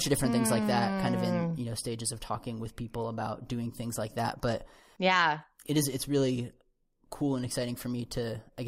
of different things mm. like that, kind of in mm. you know stages of talking with people about doing things like that. But yeah, it is. It's really cool and exciting for me to, I